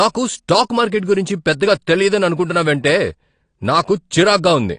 నాకు stock market గురించి పెద్దగా తెలియదని అనుకుంటున్నావంటే నాకు చిరాగ్గా ఉంది.